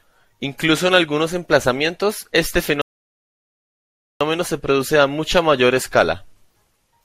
Incluso en algunos emplazamientos, este fenómeno se produce a mucho mayor escala.